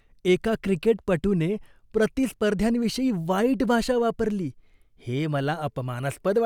एका क्रिकेटपटूने प्रतिस्पर्ध्यांविषयी वाईट भाषा वापरली हे मला अपमानास्पद